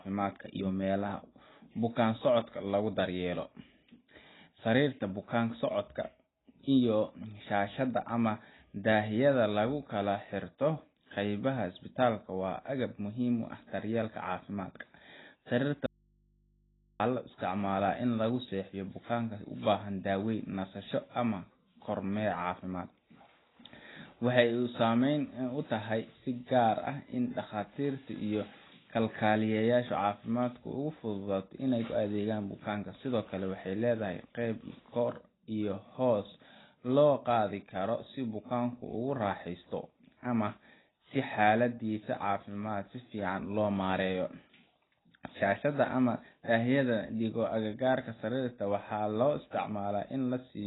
caafimaadka, iyo meelaha bukaan-socodka lagu daryeelo. Sariirta bukaan-socodka iyo shaashadda ama daahyada lagu kala xirto qaybaha isbitaalka waa agab muhiim u ah daryeelka caafimaadka. Sariirta loo isticmaalaa in lagu seexiyo bukaanka u baahan daaweyn, nasasho, ama kormeer caafimaad. Waxay u samaysan tahay si gaar ah oo ay dhakhaatiirta iyo kalkaaliyayaasha caafimaadku ugu fududaato inay u adeegaaan bukaanka. Sidoo kale, waxay leedahay qeyb kor iyo hoos loo qaadi karo si bukaanku ugu raaxeysto, ama si xaaladdiisa caafimaad si fiican loo maareeyo. Shaashadda ama daahyada la dhigo agagaarka sariirta, waxaa loo isticmaalaa in la siiyo